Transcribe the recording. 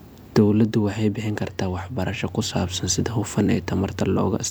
Dawladdu waxay bixin kartaa waxbarasho ku saabsan sida hufan ee tamarta looga